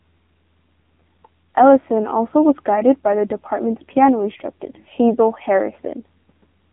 Ellison also was guided by the department's piano instructor, Hazel Harrison.